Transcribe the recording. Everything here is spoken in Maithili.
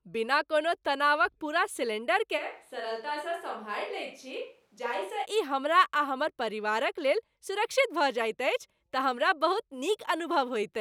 बिना कोनो तनावक पूरा सिलेंडरकेँ सरलतासँ सम्हारि लैत छी जाहिसँ ई हमरा आ हमर परिवारक लेल सुरक्षित भऽ जाइत अछि तऽ हमरा बहुत नीक अनुभव होइत